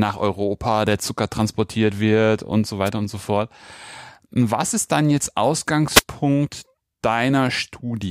nach Europa der Zucker transportiert wird und so weiter und so fort. Was ist dann jetzt Ausgangspunkt deiner Studie